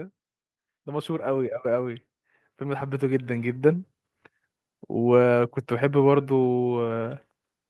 ده مشهور قوي قوي قوي الفيلم ده حبيته جدا جدا وكنت بحب برضو آه،